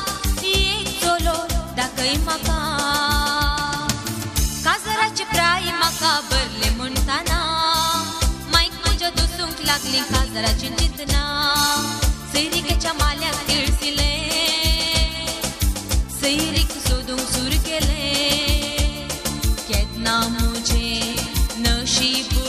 प्राई मका काजराची प्राय म्हाका बरले म्हणताना मायक म्हज्या दुसूंक लागली काजराची चिंतना सैरिकेच्या माल्याक तिळसिले सैरीक सोदूंक सुर केले केतना नशी नशीब